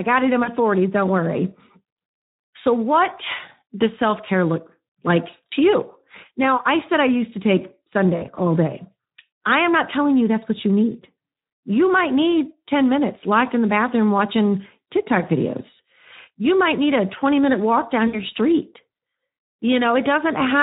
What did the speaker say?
got it in my 40s, don't worry. So what does self-care look like to you? Now, I said I used to take Sunday all day. I am not telling you that's what you need. You might need 10 minutes locked in the bathroom watching TikTok videos. You might need a 20 minute walk down street. You know, it doesn't have